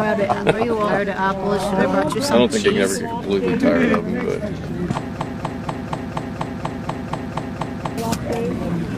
are you all tired of apples? Should I brought you some I don't think I you can ever get completely tired of them, but